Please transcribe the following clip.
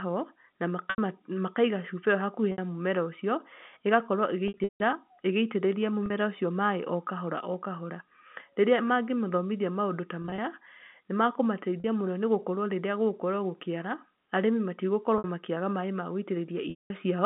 ho na makaiga cuba ĩyo hakuhĩ na mũmera ũcio, ĩgakorwo ĩgĩitĩrĩra ĩgĩitĩrĩria mũmera ũcio maaĩ o kahora o kahora. Rĩrĩa mangĩmathomithia maũndũ ta maya, nĩ makũmateithia mũno nĩ gũkorwo rĩrĩa gũgũkorwo gũkĩara, arĩmi matigũkorwo makĩaga maaĩ ma gũitĩrĩria ciao.